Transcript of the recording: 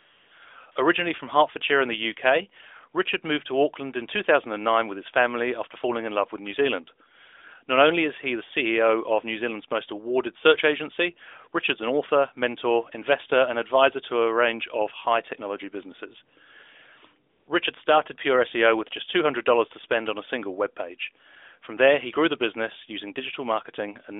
Originally from Hertfordshire in the UK, Richard moved to Auckland in 2009 with his family after falling in love with New Zealand. Not only is he the CEO of New Zealand's most awarded search agency, Richard's an author, mentor, investor, and advisor to a range of high technology businesses. Richard started Pure SEO with just $200 to spend on a single web page. From there, he grew the business using digital marketing and